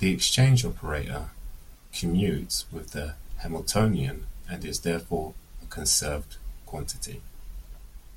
The exchange operator commutes with the Hamiltonian and is therefore a conserved quantity.